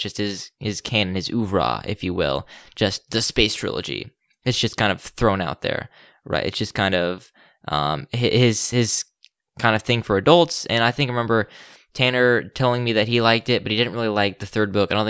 just his his canon, his oeuvre, if you will, just the space trilogy. It's just kind of thrown out there right? It's just kind of um, his his kind of thing for adults. And I think I remember Tanner telling me that he liked it, but he didn't really like the third book. I don't